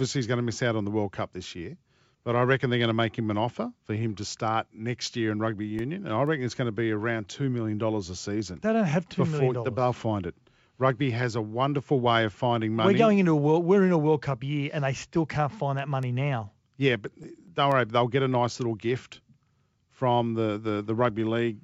obviously he's going to miss out on the World Cup this year. But I reckon they're going to make him an offer for him to start next year in rugby union, and I reckon it's going to be around two million dollars a season. They don't have two million dollars. They'll find it. Rugby has a wonderful way of finding money. We're going into a world. We're in a World Cup year, and they still can't find that money now. Yeah, but don't worry. They'll get a nice little gift from the the, the rugby league